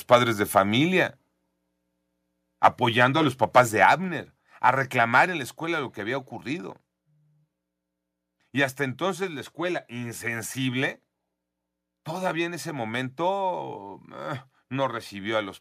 padres de familia, apoyando a los papás de Abner a reclamar en la escuela lo que había ocurrido. Y hasta entonces la escuela, insensible, todavía en ese momento eh, no recibió a los